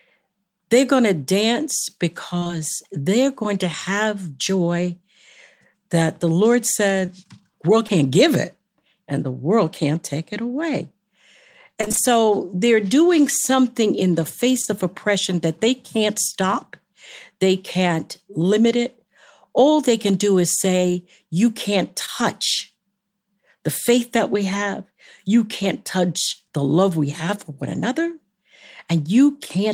They're going to dance because they're going to have joy that the Lord said, world can't give it and the world can't take it away. And so they're doing something in the face of oppression that they can't stop they can't limit it. All they can do is say, you can't touch the faith that we have. You can't touch the love we have for one another. And you can't